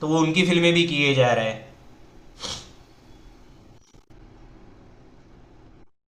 तो वो उनकी फिल्में भी किए जा रहा है